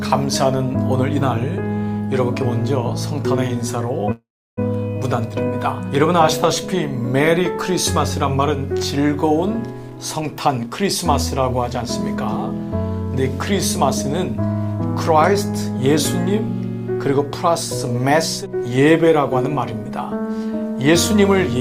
감사하는 오늘 이날 여러분께 먼저 성탄의 인사로 무단드립니다. 여러분 아시다시피 메리 크리스마스란 말은 즐거운 성탄 크리스마스라고 하지 않습니까? 근데 크리스마스는 크라이스트 예수님 그리고 플러스 매스 예배라고 하는 말입니다. 예수님을